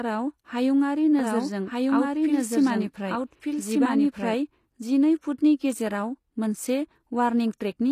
हायुङारि नोजोरजों आउटफील्ड सिमानिफ्राय जिबानिफ्राय जिनै फुटनि गेजेराव मोनसे वार्निं ट्रेकनि